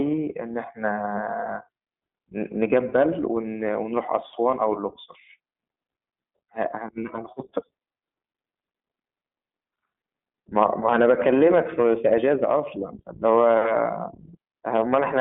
رأيي إن إحنا ن- نجبل ون... ونروح أسوان أو الأقصر ه- هن- هنخط ما... ما أنا بكلمك في... في أجازة أصلا اللي هو أمال إحنا